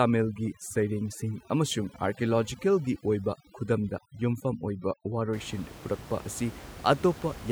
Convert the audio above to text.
ꯇꯥꯃꯤꯜꯒꯤ ꯁꯩꯔꯦꯡꯁꯤꯡ ꯑꯃꯁꯨꯡ ꯑꯥꯔꯀꯤꯑꯣꯂꯣꯖꯤꯀꯦꯜꯒꯤ ꯑꯣꯏꯕ ꯈꯨꯗꯝꯗ ꯌꯨꯝꯐꯝ ꯑꯣꯏꯕ ꯋꯥꯔꯣꯏꯁꯤꯟ ꯄꯨꯔꯛꯄ ꯑꯁꯤ ꯑꯇꯣꯞꯄ